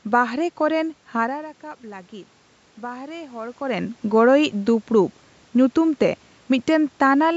ᱵᱟᱦᱨᱮ ᱠᱚᱨᱮᱱ ᱦᱟᱨᱟ ᱨᱟᱠᱟᱵ ᱞᱟᱹᱜᱤᱫ ' ᱵᱟᱦᱨᱮ ᱦᱚᱲᱠᱚᱨᱮᱱ ᱜᱚᱲᱚᱭᱤᱡ ᱫᱩᱯᱲᱩᱵ' ᱧᱩᱛᱩᱢ ᱛᱮ ᱢᱤᱫᱴᱮᱱ ᱛᱟᱱᱟᱞᱟ